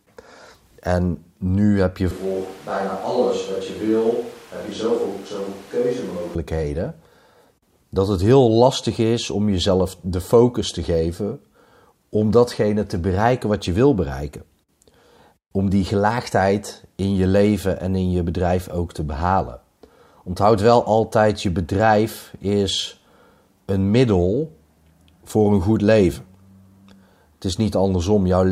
En nu heb je voor bijna alles wat je wil, heb je zoveel, zoveel keuzemogelijkheden. Dat het heel lastig is om jezelf de focus te geven om datgene te bereiken wat je wil bereiken om die gelaagdheid in je leven en in je bedrijf ook te behalen. Onthoud wel altijd, je bedrijf is een middel voor een goed leven. Het is niet andersom. Jouw